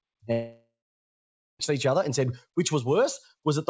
Now, each other and said which was worse, was it the